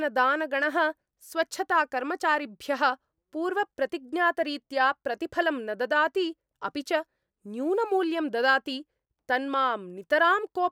वेतनदानगणः स्वच्छताकर्मचारिभ्यः पूर्वप्रतिज्ञातरीत्या प्रतिफलं न ददाति अपि च न्यूनमूल्यं ददाति तन्मां नितरां